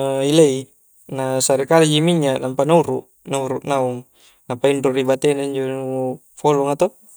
ilei, na sare kaleji minnya nampa nauruk nauruk naung nampa napainro ri batena injo nu polong a tohh